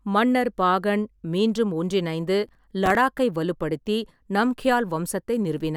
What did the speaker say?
மன்னர் பாகன் மீண்டும் ஒன்றிணைந்து லடாக்கை வலுப்படுத்தி, நம்க்யால் வம்சத்தை நிறுவினார்.